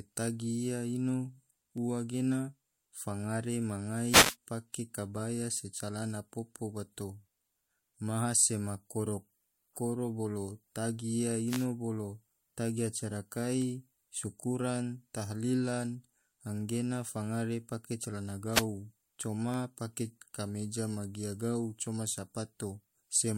tagi ia ino, ua gena fangare mangai pake kabaya se calana popo bato, maha sema koro-koro bolo tagi ia ino bolo, tagi acara kai, bolo syukuran, tahlilan, anggena fangare pake calana gau coma pake kameja ma gia gau coma pake capato sema